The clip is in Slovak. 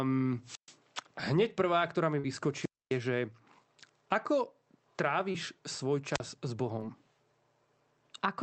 Um, hneď prvá, ktorá mi vyskočila, že ako tráviš svoj čas s Bohom? Ako